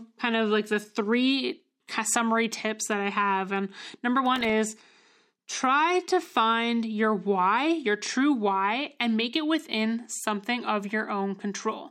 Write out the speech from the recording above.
kind of like the three summary tips that I have. And number one is try to find your why, your true why, and make it within something of your own control.